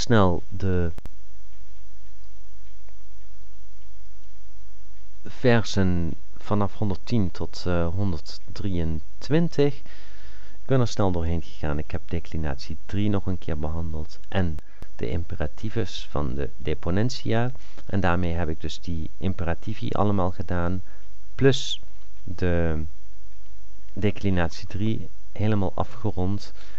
snel de versen vanaf 110 tot uh, eh, 123. Ik ben er snel doorheen gegaan. Ik heb declinatie 3 nog een keer behandeld en de imperativus van de deponentia. En daarmee heb ik dus die imperativi allemaal gedaan, plus de declinatie 3 helemaal afgerond.